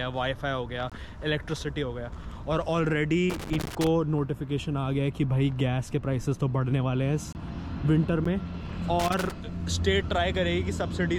wifi हो गया electricity हो गया और ऑलरेडी इनको नोटिफिकेशन आ गया है कि भाई गैस के प्राइसेस तो बढ़ने वाले हैं इस विंटर में और स्टेट ट्राई करेगी कि सब्सिडी